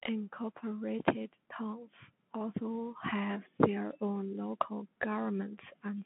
Incorporated towns also have their own local governments and